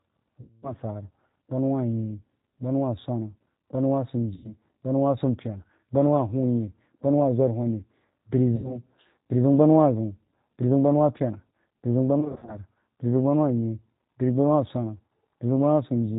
sara gbanawah nyeh gbanawah swana dub gbanawa sunjyeh b-gbanawa sumpyena gbanawa huunyeh dri zəun drizəun-gbanawa zəun dri zəun gbanawah pyenah drizəu gbanawa sara drizəun gbanawa nyeh drizəun gbana dwana drizəun gbanawa dunjeh